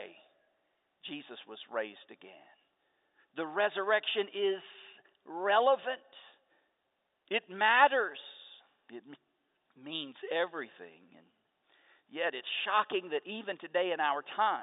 Jesus was raised again. The resurrection is relevant, it matters, it means everything. And yet it's shocking that even today in our time,